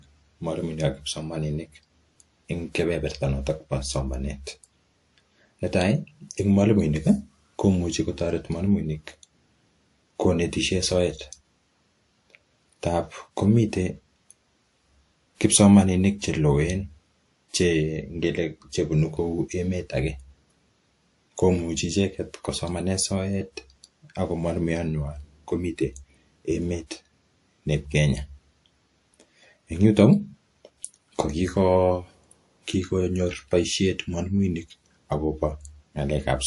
mwalimuiinik ak kipsomaninik en kebeberta noton bo somanet. Netai: mwalimuinik komuch e kotoreti mwalimuiik konetishen soet, ndap komiten kipsomaninik cheloen ngele kou chebunu emet age komuchi icheget kosomanen soet ago mwalimuyat nywan komite emet nieb Kenya. En yuto kogikonyor boisiet mwaimu agobo ng'alekab